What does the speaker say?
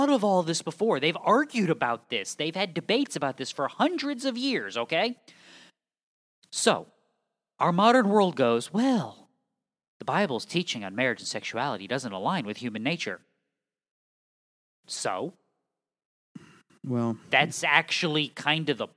of all this before. They've argued about this. They've had debates about this for hundreds of years, okay? So, our modern world goes, well, the Bible's teaching on marriage and sexuality doesn't align with human nature. So? Well, that's actually kind of the